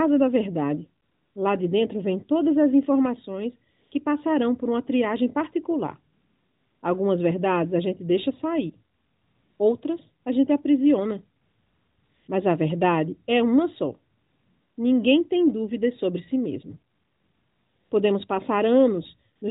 da verdade. Lá de dentro vêm todas as informações que passarão por uma triagem particular. Algumas verdades a gente deixa sair, outras a gente aprisiona. Mas a verdade é uma só. Ninguém tem dúvidas sobre si mesmo. Podemos passar anos nos